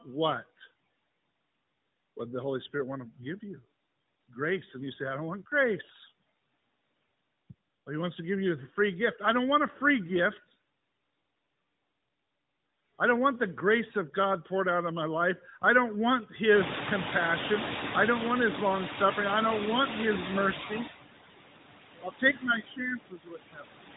what? What the Holy Spirit want to give you? grace and you say, I don't want grace. Well, he wants to give you a free gift. I don't want a free gift. I don't want the grace of God poured out on my life. I don't want his compassion. I don't want his long suffering. I don't want his mercy. I'll take my chances with hell.